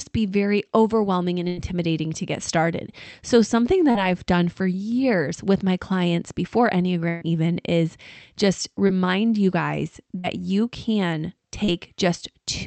be very overwhelming and intimidating to get started. So, something that I've done for years with my clients before Enneagram even is just remind you guys that you can take just two